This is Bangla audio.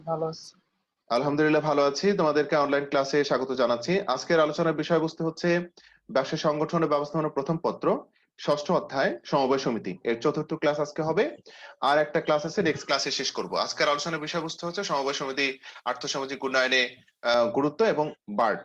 ভালো আছি আলহামদুলিল্লাহ ভালো আছি তোমাদেরকে অনলাইন ক্লাসে স্বাগত জানাচ্ছি আজকের আলোচনার বিষয়বস্তু হচ্ছে ব্যবসা সংগঠন ও ব্যবস্থাপনা প্রথম পত্র ষষ্ঠ অধ্যায় সমবায় সমিতি এর চতুর্থ ক্লাস আজকে হবে আর একটা ক্লাস আছে নেক্সট ক্লাসে শেষ করব আজকের আলোচনার বিষয়বস্তু হচ্ছে সমবায় সমিতি আর্থসামাজিক উন্নয়নে গুরুত্ব এবং বার্ট